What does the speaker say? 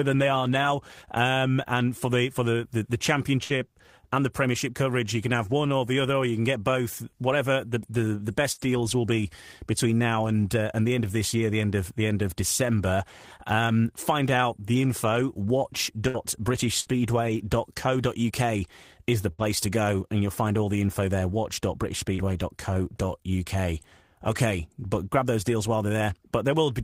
than they are now. Um, and for the for the, the, the championship and the Premiership coverage. You can have one or the other, or you can get both. Whatever the the, the best deals will be between now and uh, and the end of this year, the end of the end of December. Um, find out the info. Watch.britishspeedway.co.uk is the place to go, and you'll find all the info there. Watch.britishspeedway.co.uk okay, but grab those deals while they're there. But there will be